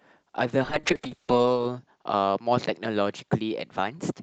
are the hundred people uh more technologically advanced